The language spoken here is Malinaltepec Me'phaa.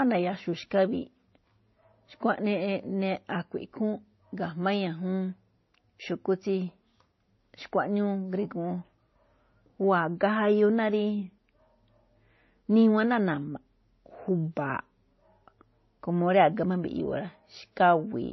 na̱ya̱xu̱u̱ xkawii̱ꞌ. xkuaꞌnii eꞌne a̱kuii̱nꞌ ikhúúnꞌ ga̱jma̱á ñajuun xu̱kú tsí, xkuaꞌniúú ngrigu̱ún o a̱ga jayu ná rí niwan ná na̱ma̱ꞌ, ju̱ba̱a̱ꞌ, komo rí a̱ga máꞌ mbiꞌyuu̱ rá, xkawi̱i̱ꞌ